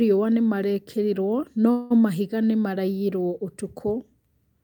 riũa nĩmarekĩrirwo no mahiga nĩmaraiirwo ũtukũ